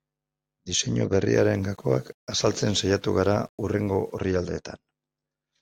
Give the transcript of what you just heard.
Diseinu berriaren gakoak azaltzen saiatu gara hurrengo orrialdeetan.